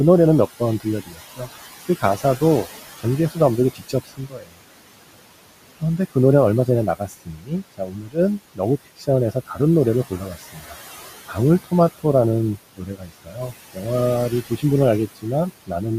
노래는 몇 번 들려드렸죠. 그 가사도 전계수 감독이 직접 쓴 거예요. 그런데 그 노래는 얼마 전에 나갔으니 자 오늘은 러브픽션에서 다른 노래를 골라봤습니다. 방울토마토라는 노래가 있어요. 영화를 보신 분은 알겠지만 나는